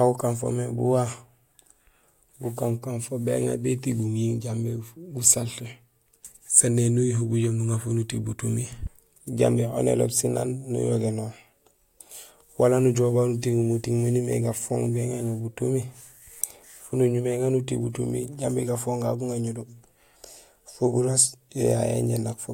gukan fo mé bu wa, gukankaan fo béti guŋiiŋ jambi gu salté; sén éni uyuho bujoom nuŋa fo nuti butumi jambi aw on néloob sin aan nuyogénol wala nujoow babu nutiŋul muting maan umimé gafooŋ béŋaŋo butumi, fo nuñumé éŋa nuti butumi jambi gafooŋ gagu guŋaŋo do. Fuburoos yayé ñé nak